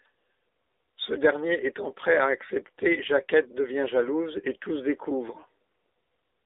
Ce dernier étant prêt à accepter, Jacquette devient jalouse et tout se découvre.